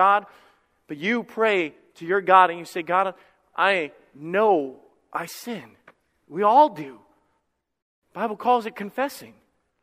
God. But you pray to your God and you say, God, I know I sin. We all do. The Bible calls it confessing